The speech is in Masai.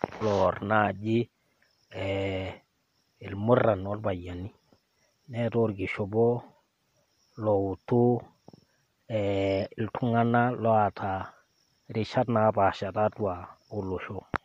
loor ilmuran olpayiani. Neatai olkishopo loutu iltung'ana rishat naapaasha tiatua olosho.